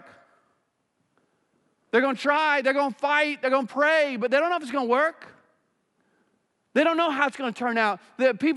They're going to try. They're going to fight. They're going to pray, but they don't know if it's going to work. They don't know how it's going to turn out. The people